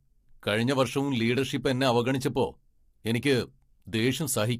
കഴിഞ്ഞ വർഷവും ലീഡർഷിപ്പ് എന്നെ അവഗണിച്ചപ്പോ എനിക്ക് ദേഷ്യം സഹിക്കാൻ